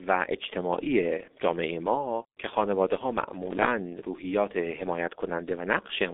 و اجتماعی جامعه ما که خانواده ها معمولا روحیات حمایت کننده و نقش